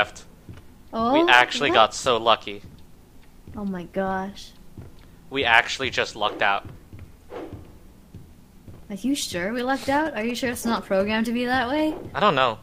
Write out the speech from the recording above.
left. Oh, we actually what? got so lucky. Oh my gosh. We actually just lucked out. Are you sure we lucked out? Are you sure it's not programmed to be that way? I don't know.